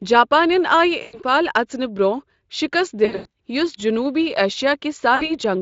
جاپانین آیہِ امپھال اژنہٕ برۅنٛہہ شکست دِنہٕ یُس جنوبی ایشیا کہِ سارے جنگُک